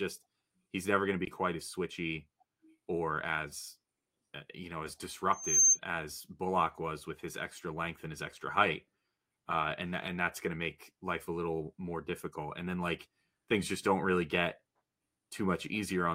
just he's never going to be quite as switchy or as uh, you know as disruptive as Bullock was with his extra length and his extra height, uh, and and that's going to make life a little more difficult. And then like things just don't really get too much easier on